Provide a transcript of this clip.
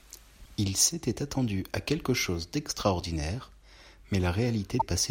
Il s'était attendu à quelque chose d'extraordinaire, mais la réalité dépassait